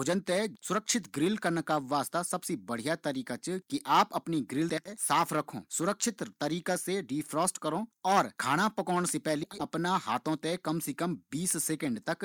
भोजन ते सबसी बेहतरीन तरीका सी ग्रिल कन्ना का वास्ता सबसी सुरक्षित तरीका च कि आप अपनी ग्रिल से ते साफ करो साथ ही जु व्यक्ति भोजन पकोंणु या ग्रिल कन्नू च वू अपना हाथो ते साबुन बीस सेकंड तक